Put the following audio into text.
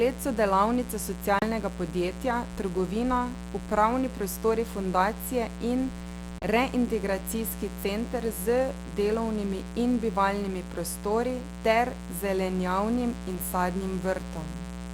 ogled so delavnice socialnega podjetja, trgovina, upravni prostori Fundacije in reintegracijski center z delovnimi in bivalnimi prostori ter zelenjavnim in sadnim vrtom.